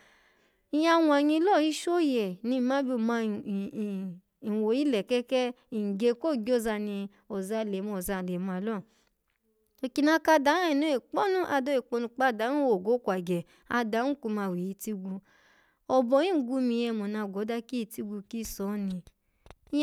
nyya nwanyi lo ishi ni nmabo ma n-nwwoyi lekeke ngye ko gyoza ni oza lema oza lema lo, okina kada hin ene oye kponu ada oye kponu kpadun, owegan kwagye adan kuwa wiyi tigwu obo him gwumiye mona goda kiyitigwu kiso oni,